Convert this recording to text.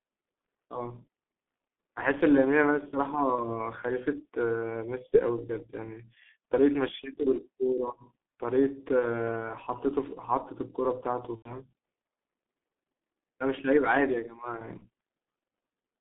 أه بحس ان لامين يامال الصراحه خليفه آه، ميسي قوي بجد يعني طريقه مشيته بالكوره طريقه آه، حطته في حطت الكوره بتاعته فاهم ده مش لعيب عادي يا جماعه يعني